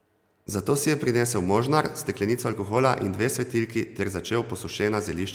Zato si je prinesel možnar, steklenico alkohola in dve svetilki ter začel posušena zelišča